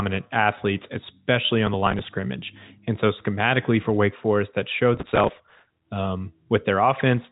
athletes, especially on the line of scrimmage. And so, schematically for Wake Forest, that shows itself um, with their offense.